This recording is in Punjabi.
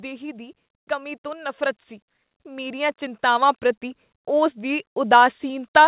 ਦੀ ਕਮੀ ਤੋਂ ਨਫ਼ਰਤ ਸੀ। ਮੇਰੀਆਂ ਚਿੰਤਾਵਾਂ ਪ੍ਰਤੀ ਉਸ ਦੀ ਉਦਾਸੀਨਤਾ